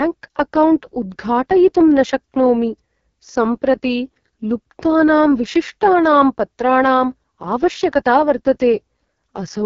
Bank account उद्घाटयितुं न शक्नोमि। सम्प्रति लुप्तानां विशिष्टानां पत्राणां आवश्यकता वर्तते।